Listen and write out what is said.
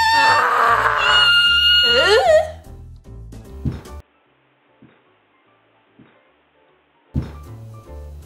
Ah!